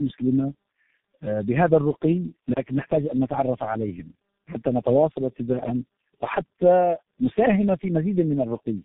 المسلمة آه، بهذا الرقي لكن نحتاج أن نتعرف عليهم حتى نتواصل ابتداء وحتى نساهم في مزيد من الرقي